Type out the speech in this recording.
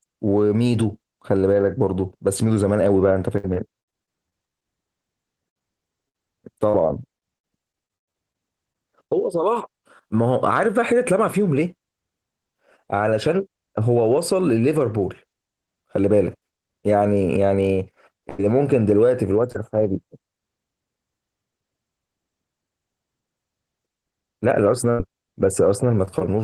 وميدو خلي بالك برضو بس ميدو زمان قوي بقى انت فاهم يعني طبعا هو صلاح ما هو عارف بقى حته اتلمع فيهم ليه علشان هو وصل لليفربول خلي بالك يعني يعني اللي ممكن دلوقتي في الوقت الحالي لا الارسنال بس الارسنال ما تقارنوش